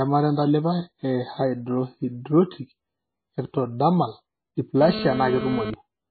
entemata entalipa ehypohidrotic ectodermal dysplasia naa ketumoyu.